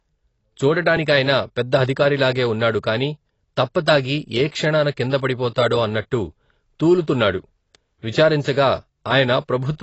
చూడటానికాయన పెద్ద అధికారిలాగే ఉన్నాడు కాని తప్పతాగి ఏ క్షణాన కింద పడిపోతాడో అన్నట్టు, తూలుతున్నాడు విచారించగా ఆయన ప్రభుత్వ